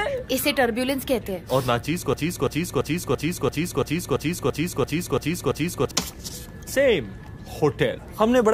इसे टर्बुलेंस कहते हैं और नाचीज को सेम होटल हमने बड़ा